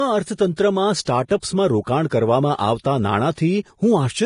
અર્થતંત્રમાં સ્ટાર્ટઅપ્સમાં રોકાણ કરવામાં આવતા નાણાંથી હું